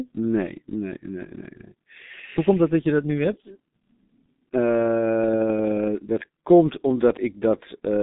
Nee, nee, nee, nee. nee. Hoe komt het dat je dat nu hebt? Eh, dat komt omdat ik dat